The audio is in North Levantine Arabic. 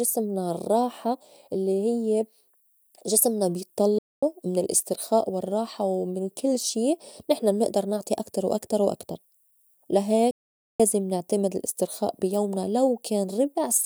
جسمنا الرّاحة الّي هيّ جسمنا بيطلّبو من الاسترخاء والرّاحة ومن كل شي نحن منئدر نعطي أكتر وأكتر وأكتر. لا هيك لازم نعتمد الأسترخاء بي يومنا لو كان ربع